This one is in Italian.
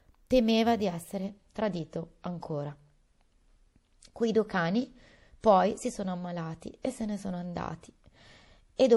temeva di essere tradito ancora. Quei due cani poi si sono ammalati e se ne sono andati e